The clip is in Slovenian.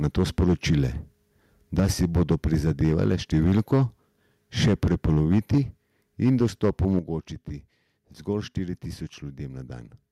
nato sporočile, da si bodo prizadevale številko še prepoloviti in dostop omogočiti zgolj štiri tisoč ljudem na dan.